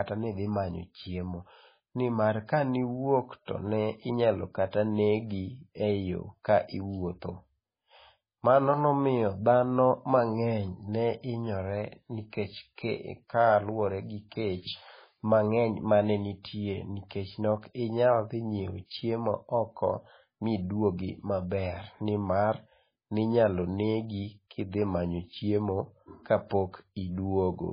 kata nidhi manyo chiemo. Nimar kaniwuok to ne inyalo kata negi eyo ka iwuotho. Mano nomiyo dhano mang'eny ne hinyore nikech ke kaluwore gi kech mang'eny mane nitie nikech ne ok inyal dhi ng'iewo chiemo oko miduogi maber nimar ninyalo negi kidhi manyo chiemo kapok iduogo.